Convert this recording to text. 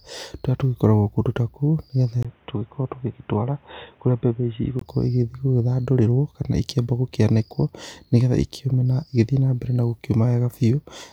tũrĩa tũgĩkoragwo kũndũ ta kũu nĩgetha tũgĩkorwo tũgĩtwara, kũrĩa mbembe ici igũgĩthiĩ gũgĩthandũrĩrwo kana ikĩambe ikĩanĩkwo nĩgetha ikĩũme na igĩthiĩ na mbere na gũkĩũma wega biũ,